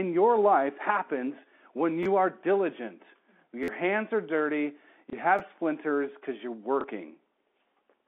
in your life happens when you are diligent. Your hands are dirty, you have splinters because you're working.